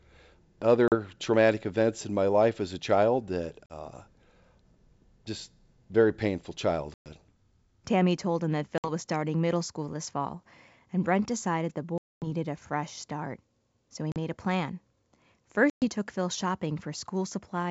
Other traumatic events in my life as a child that uh, just very painful childhood. Tammy told him that Phil was starting middle school this fall, and Brent decided the boy needed a fresh start. So he made a plan. First, took Phil shopping for school supplies